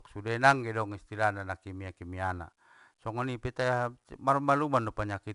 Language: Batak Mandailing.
sude, nangge dong istilahna na kimia kimia na, songoni pe tai marmaluman do panyakiti